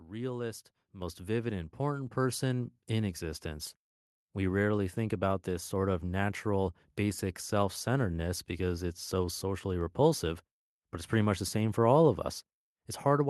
realest, most vivid, important person in existence. We rarely think about this sort of natural, basic self centeredness because it's so socially repulsive, but it's pretty much the same for all of us. It's hardwired